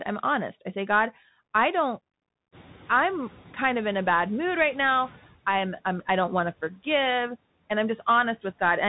I'm honest. I say, God, I don't. I'm kind of in a bad mood right now. I'm, I'm I don't want to forgive and I'm just honest with God. And